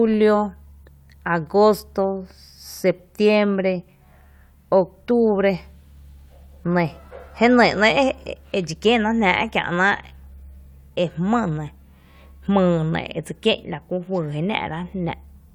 junio, agosto, septiembre, octubre nɇ jé nɇ nɇɇ’ edxi kiénáaá’ jnáaá’ e jmý nɇ jmyy nɇ edse kié’n e la kú juyy jé náaá’ rá’ jnⱥⱥ’.